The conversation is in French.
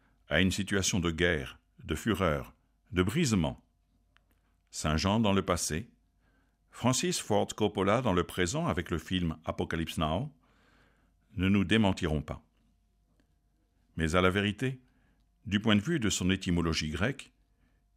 à une situation de guerre, de fureur, de brisement. Saint Jean dans le passé, Francis Ford Coppola dans le présent avec le film Apocalypse Now, ne nous démentiront pas. Mais à la vérité, du point de vue de son étymologie grecque,